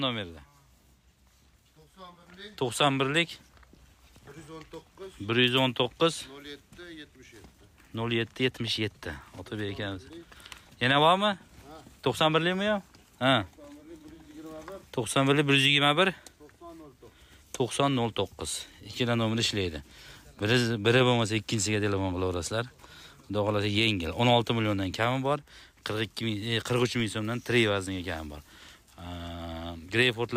nomerda to'qson birlik bir yuz o'n to'qqiz bir yuz o'n to'qqiz nol yetti yetmish yetti 0777 Otabek akamiz. Yana bormi? 91likmi yo? Ha. 91lik 121 9009. Ikkala nomer ishlaydi. Biri biri bo'lmasa ikkinchisiga telefon qilaverasizlar. Xudo xolasa yengil. 16 milliondan kami bor. 42 ming 43 e, ming so'mdan 3 vaznga kami bor. Greyfordlarda